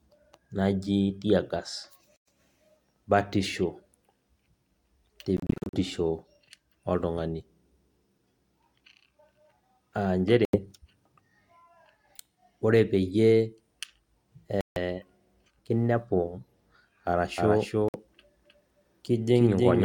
naji tear gas batisho tebiotisho oltung'ani. Ah njere, ore peyie kinepu arashu kijing' inkonyek,